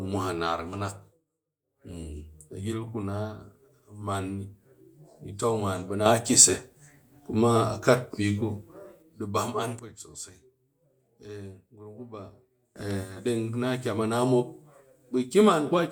mwan nar mnak a yil ku na man yi tong man be na ke se koma a kat bi ku di bam an pwet sosai ngurum deng na kyam a naa mop ke man ba